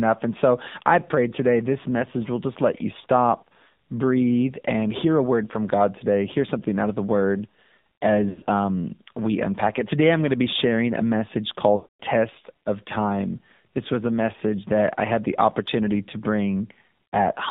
enough. And so I pray today this message will just let you stop, breathe, and hear a word from God today, hear something out of the word as um, we unpack it. Today I'm going to be sharing a message called Test of Time. This was a message that I had the opportunity to bring at